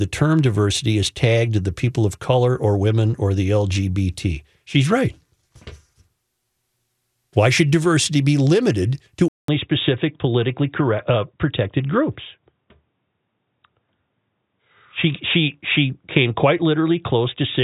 term diversity is tagged to the people of color or women or the LGBT. She's right. Why should diversity be limited to only specific politically correct, uh, protected groups? She, she, she came quite literally close to saying